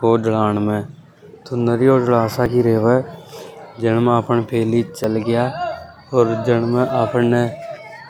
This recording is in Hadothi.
होटला में। तो नरी होटला आसा की रेवे जिनमें आपन फैली चल गया। ओर जन में आपन ने